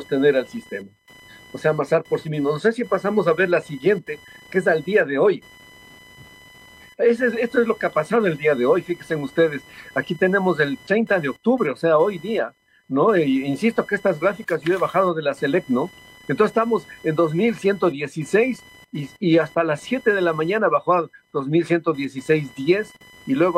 sostener al sistema. O sea, Amasar por sí mismo. No sé si pasamos a ver la siguiente, que es al día de hoy. esto es lo que ha pasado el día de hoy, fíjense ustedes. Aquí tenemos el 30 de octubre, o sea, hoy día, ¿no? E, insisto que estas gráficas yo he bajado de la SELEC, ¿no? Entonces estamos en 2116 y, hasta las 7 de la mañana bajó a 2116.10 y luego